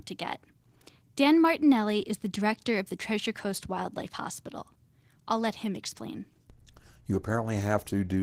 to get. Dan Martinelli is the director of the Treasure Coast Wildlife Hospital. I'll let him explain. You apparently have to do